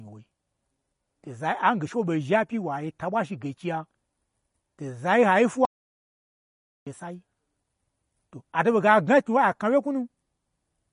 woi, to zayi ange che woɓei zha pyi wa ta bwa shi gachiya, to zayi n hayi n fwuwa yesai, to ato ɓei ge a ɓo gna knyi wo ai knwa wye knwunu,